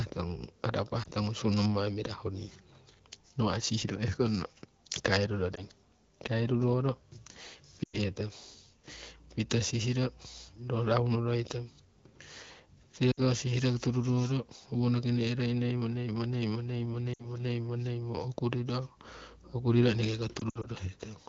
arapah tongusu nommai mirahu rirong, nawa' sihiro ehkonno. kairu roring. Kairuroro pihetong pito sihito ro raunu roitong tiko sihiro tururoro howonoki ne'roi neimo okuriro eneke ko turu. rorohetong,